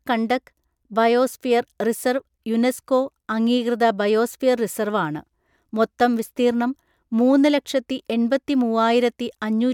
Amarkantak biosphere reserve UNESCO അംഗീകൃത biosphere reserve ആണ്, മൊത്തം വിസ്തീർണ്ണം മൂന്ന് ലക്ഷത്തി എൺപത്തിമൂവായിരത്തി